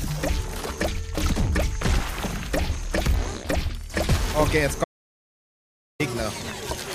Okay, jetzt kommen Gegner.